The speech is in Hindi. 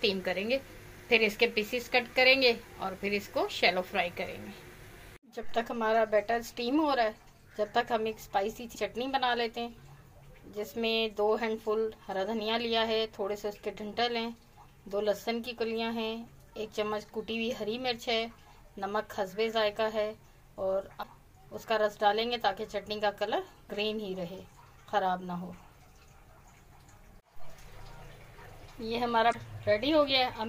स्टीम करेंगे फिर इसके पीसीस कट करेंगे और फिर इसको शैलो फ्राई करेंगे जब तक हमारा बैटर स्टीम हो रहा है जब तक हम एक स्पाइसी चटनी बना लेते हैं जिसमें दो हैंडफुल हरा धनिया लिया है थोड़े से उसके ढंटल हैं दो लहसुन की कलियाँ हैं एक चम्मच कूटी हुई हरी मिर्च है नमक हसबे जायका है और उसका रस डालेंगे ताकि चटनी का कलर ग्रीन ही रहे ख़राब ना हो ये हमारा रेडी हो गया अब